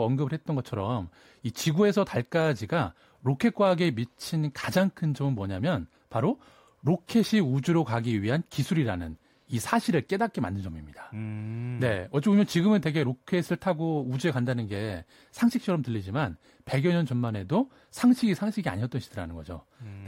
언급을 했던 것처럼 이 지구에서 달까지가 로켓 과학에 미친 가장 큰 점은 뭐냐면 바로 로켓이 우주로 가기 위한 기술이라는 이 사실을 깨닫게 만든 점입니다. 음. 네, 어찌 보면 지금은 되게 로켓을 타고 우주에 간다는 게 상식처럼 들리지만 100여 년 전만 해도 상식이 상식이 아니었던 시대라는 거죠. 음.